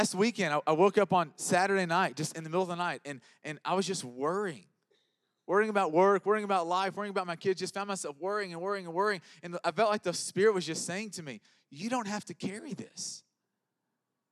Last weekend, I woke up on Saturday night, just in the middle of the night, and, and I was just worrying. Worrying about work, worrying about life, worrying about my kids, just found myself worrying and worrying and worrying. And I felt like the Spirit was just saying to me, You don't have to carry this